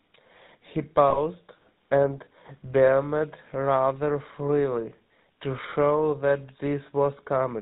He paused, and beamed rather freely, to show that this was comedy.